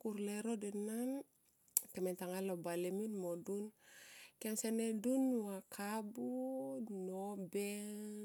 kur lero denan kem me tanga lo bale min mo dun. Kem sene dun va kabu nobeng.